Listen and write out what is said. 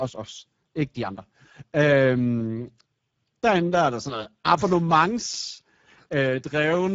os, os. Ikke de andre. Øhm, derinde der er der sådan noget abonnements øh, drevet